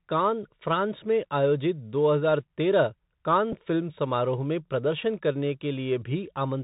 कान, France में आयोजित दो हजार तेरह कान फ़िल्म समारोह में प्रदर्शन करने के लिए भी